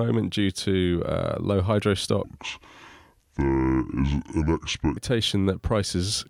moment due to uh, low hydro stocks there is an expectation that prices